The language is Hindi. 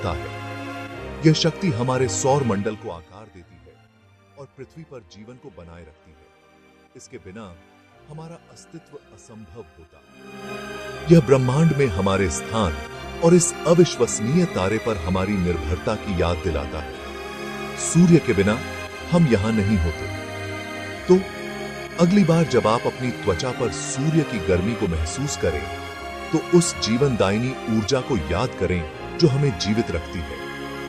है यह शक्ति हमारे सौर मंडल को आकार देती है और पृथ्वी पर जीवन को बनाए रखती है इसके बिना हमारा अस्तित्व असंभव होता यह ब्रह्मांड में हमारे स्थान और इस अविश्वसनीय तारे पर हमारी निर्भरता की याद दिलाता है सूर्य के बिना हम यहां नहीं होते तो अगली बार जब आप अपनी त्वचा पर सूर्य की गर्मी को महसूस करें तो उस जीवनदायिनी ऊर्जा को याद करें जो हमें जीवित रखती है